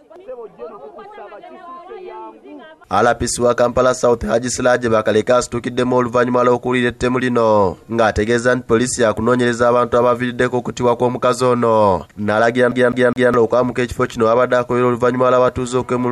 alapisiwa kampala south hajisilaje bakaleka asitukiddemu oluvannyuma lw'okuwulira ettemu lino ng'ategeeza nti poliisi yakunoonyereza abantu abaviiriddeko okutibwa kw'omukazi ono n'alagira okwamuka ekifo kino babadde akolera oluvannyuma lw'abatuuze okwemulugunya